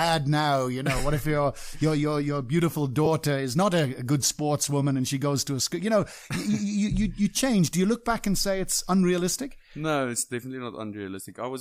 dad now, you know. What if your your your your beautiful daughter is not a good sportswoman and she goes to a school? You know, you you you change. Do you look back and say it's unrealistic? No, it's definitely not unrealistic. I was